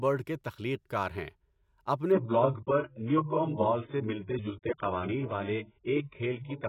کے تخلیق کار ہیں، اپنے بلاگ پر نیوکومب بال سے ملتے جلتے قوانین والے ایک کھیل کی